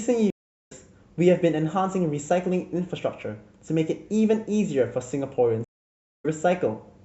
recent years we have been enhancing recycling infrastructure to make it even easier for Singaporeans recycle